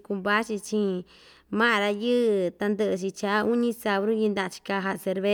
kumpa‑chi chiꞌin maꞌa rayɨɨ tandɨꞌɨ‑chi chaa uñi sauru yɨndaꞌa‑chi caja